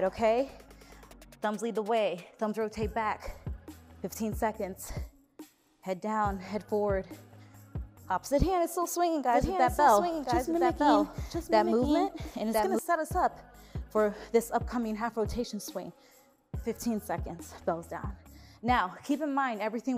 okay? Thumbs lead the way, thumbs rotate back. 15 seconds. Head down, head forward. Opposite hand is still swinging, guys, with that bell. Just mimicking that movement, and it's gonna set us up for this upcoming half rotation swing. 15 seconds, bells down. Now, keep in mind, everything